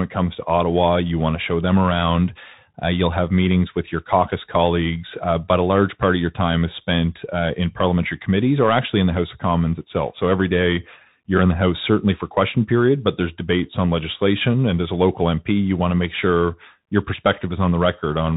comes to Ottawa, you want to show them around. Uh, you'll have meetings with your caucus colleagues, uh, but a large part of your time is spent uh, in parliamentary committees or actually in the House of Commons itself. So every day you're in the House, certainly for question period, but there's debates on legislation. And as a local MP, you want to make sure your perspective is on the record on